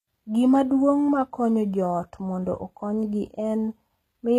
Gima duong’ ma konyo joot mondo okonygi en